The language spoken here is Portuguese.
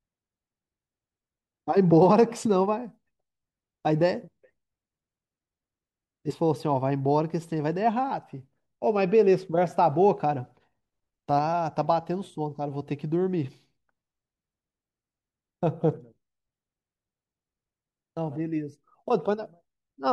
Vai embora, que senão vai, vai der. Eles falaram assim, ó, vai embora que esse trem vai dar errado, filho. Ô, mas beleza, a conversa tá boa, cara. Ah, tá batendo sono, cara, vou ter que dormir. Não, beleza. Ô, depois... na- Não,